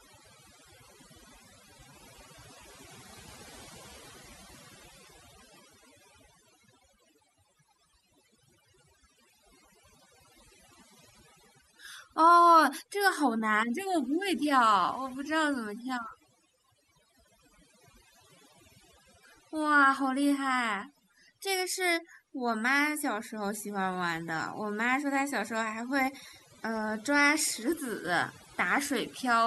哦，这个好难，这个我不会跳，我不知道怎么跳。哇，好厉害！这个是我妈小时候喜欢玩的。我妈说她小时候还会呃抓石子、打水漂